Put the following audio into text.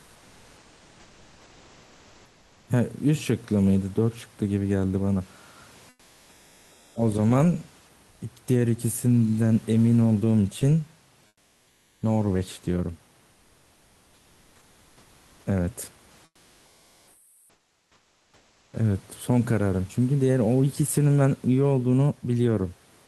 Ha, üç şıklı mıydı? Dört şıklı gibi geldi bana. O zaman ik- diğer ikisinden emin olduğum için Norveç diyorum. Evet. Evet, son kararım. Çünkü diğer o ikisinin ben iyi olduğunu biliyorum.